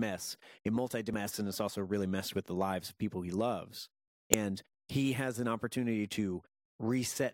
mess, a multidimensional mess, and it's also really messed with the lives of people he loves. And he has an opportunity to reset